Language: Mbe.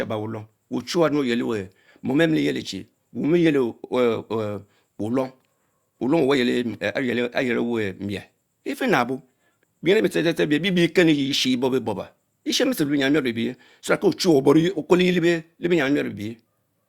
ochebal ulloum, ochem ensa a pericline weh orie yeilie wnlnom, wulam Owah ah yielewer miel, efingto beernyi tse the the bee bie Kenn enje chich ebobi boboha, etshenbit-shem ley bienyam emiorr oyie so that ko ochuwe oboreye akweliye le bienmyon emion ebiere,